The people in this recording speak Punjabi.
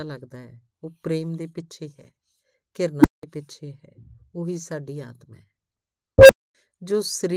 ਲੱਗਦਾ ਹੈ ਉਹ ਪ੍ਰੇਮ ਦੇ ਪਿੱਛੇ ਹੈ ਘਿਰਣਾ ਦੇ ਪਿੱਛੇ ਹੈ ਉਹੀ ਸਾਡੀ ਆਤਮਾ ਹੈ ਜੋ ਸਰੀਰ